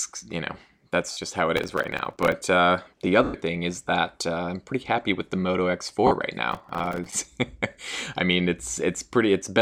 you know that's just how it is right now. But uh, the other thing is that uh, I'm pretty happy with the Moto X4 right now. Uh, I mean, it's it's pretty. It's been